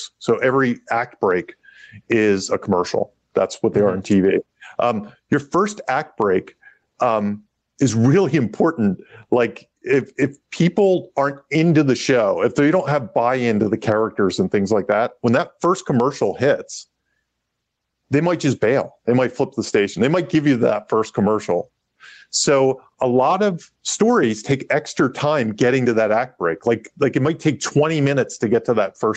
So every act break is a commercial. That's what they mm-hmm. are in mm-hmm. TV. Um, your first act break um, is really important. Like if if people aren't into the show, if they don't have buy into the characters and things like that, when that first commercial hits, they might just bail. They might flip the station. They might give you that first commercial. So a lot of stories take extra time getting to that act break. Like like it might take 20 minutes to get to that first